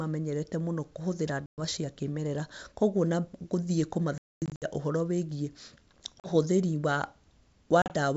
nĩmamenyerete muno kũhũthira ndawa cia kĩmerera kogũo onaguthii kũmathomĩthia ũhoro wigĩe ũhũthiri wa